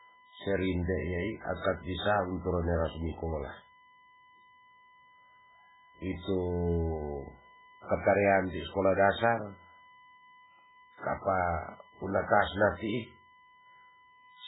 serinte yaai akat bisa untora nera sumikola witu katarean ti skolah dasar kapa una tas na tii